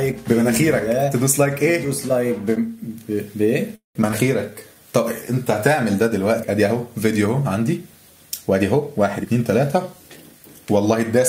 بمناخيرك تدوس لايك ايه؟ تدوس لايك ب... ب... بايه؟ مناخيرك طب انت هتعمل ده دلوقتي ادي اهو فيديو اهو عندي وادي اهو واحد اتنين تلاته والله اتداست